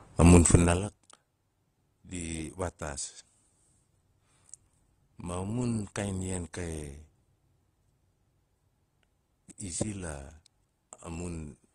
ma mun kaain ian kae, izi la,